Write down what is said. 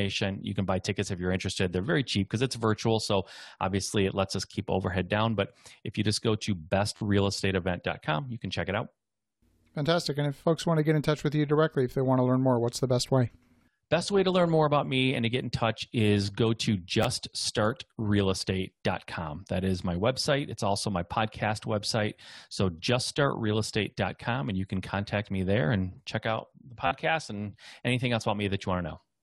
information. You can buy tickets if you're interested. They're very cheap because it's virtual. So obviously it lets us keep overhead down. But if you just go to bestrealestateevent.com, you can check it out. Fantastic. And if folks want to get in touch with you directly, if they want to learn more, what's the best way? Best way to learn more about me and to get in touch is go to juststartrealestate.com. That is my website. It's also my podcast website. So juststartrealestate.com and you can contact me there and check out the podcast and anything else about me that you want to know.